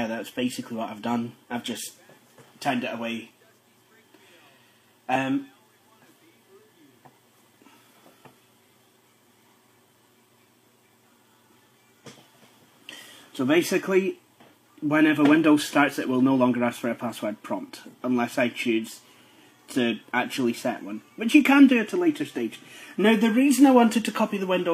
that's basically what I've done. I've just turned it away. Um, so basically, whenever Windows starts, it will no longer ask for a password prompt, unless I choose to actually set one, which you can do at a later stage. Now, the reason I wanted to copy the Windows